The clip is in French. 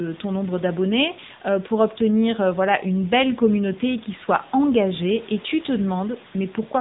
ton nombre d'abonnés, euh, pour obtenir euh, voilà une belle communauté qui soit engagée, et tu te demandes mais pourquoi